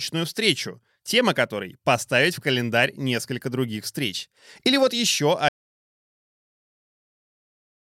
встречу — тема которой — поставить в календарь несколько других встреч. Или вот еще один